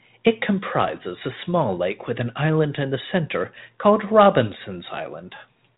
It comprises a small lake with an island in the centre, called Robinson's island.